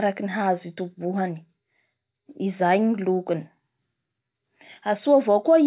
hazo itoboany izay no lokony atsoa avao koa